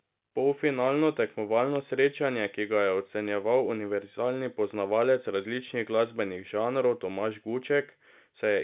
Polfinalno tekmovalno srečanje, ki ga je ocenjeval univerzalni poznavalec različnih glasbenih žanrov Tomaž Guček, se je